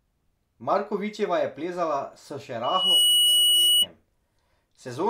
Markovičeva je plezala s še rahlo otečenim gležnjem: "Sezona